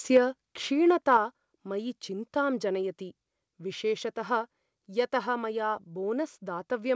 क्षीणता मयि चिन्तां जनयति, विशेषतः यतः मया बोनस् दातव्यं